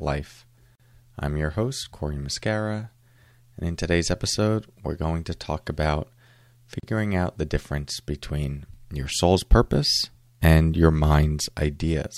life. I'm your host, Cory Muscara, and in today's episode, we're going to talk about figuring out the difference between your soul's purpose and your mind's ideas.